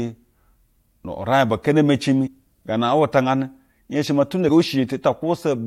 nubwa keeni emeci mi gaa na aa untagane. Nhen shi maa tunda ngee ushije eshe, nta kwube sa bi